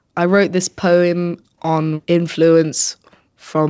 I wrote this poem on influence from